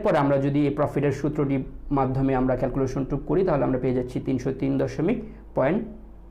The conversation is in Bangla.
এরপর আমরা যদি এই প্রফিটের সূত্রটি মাধ্যমে আমরা ক্যালকুলেশনটুক করি তাহলে আমরা পেয়ে যাচ্ছি তিনশো তিন দশমিক পয়েন্ট